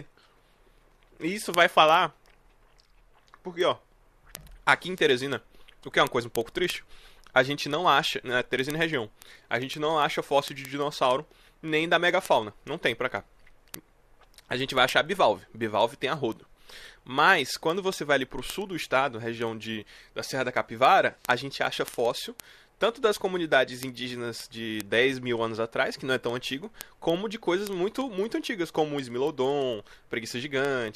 E isso vai falar, porque, ó, aqui em Teresina, o que é uma coisa um pouco triste, a gente não acha, né, Teresina e região, a gente não acha fóssil de dinossauro nem da megafauna. Não tem pra cá. A gente vai achar bivalve. Bivalve tem a rodo. Mas quando você vai ali para o sul do estado, região de, da Serra da Capivara, a gente acha fóssil tanto das comunidades indígenas de dez mil anos atrás, que não é tão antigo, como de coisas muito muito antigas, como o Smilodon, preguiça gigante,